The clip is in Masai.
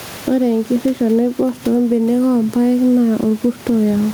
Ore enkirisho naiborr too mbenek oompayek naa orkuto oyau